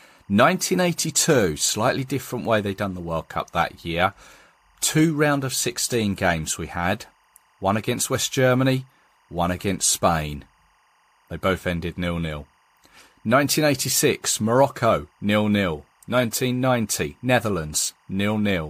1982, slightly different way they done the World Cup that year. Two round of 16 games we had. One against West Germany, one against Spain. They both ended nil-nil. 1986, Morocco, nil-nil. 1990, Netherlands, nil-nil.